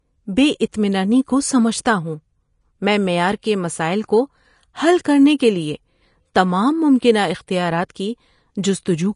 بے اطمینانی کو سمجھتا ہوں، میں معیار کے مسائل کو حل کرنے کے لیے تمام ممکنہ اختیارات کی جستجو